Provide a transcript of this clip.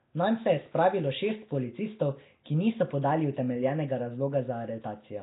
Nanj se je spravilo šest policistov, ki niso podali utemeljenega razloga za aretacijo.